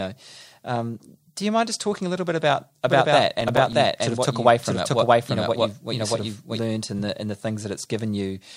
know, um, do you mind just talking a little bit about about that and what you sort of took away from it? What you know, what you what you sort of learned and the and the things that it's given you,